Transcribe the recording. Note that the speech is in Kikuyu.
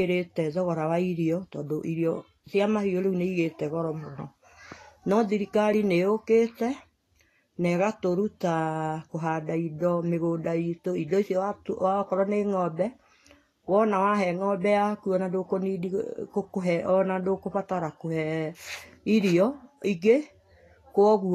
ikĩrĩte thogora wa irio tondũ irio cia mahiũ rĩũ nĩ ĩgĩte goro mũno no thirikari nĩyũkĩte na ĩgatũrũta kũhanda indo mĩgũnda inĩ itũ indo icio akorwo nĩ ng'ombe wona wahe ng'ombe yakũ ona ndũkũnidi gũbatara kũhe irio ingĩ kũogũo